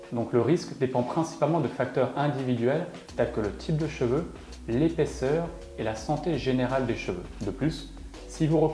donc le risque dépend principalement de facteurs individuels tels que le type de cheveux, l'épaisseur et la santé générale des cheveux. De plus, si vous